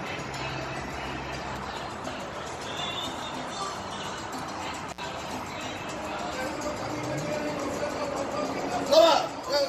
Say